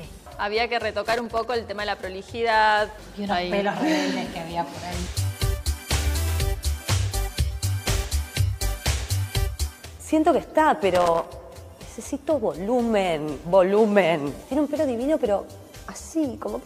Había que retocar un poco el tema de la prolijidad. Y unos pelos rebeldes que había por ahí. Siento que está, pero necesito volumen, volumen. Tiene un pelo divino, pero así, como que